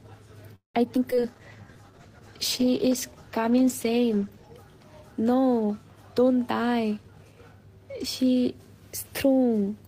I think uh, she is coming same. No, don't die. She strong.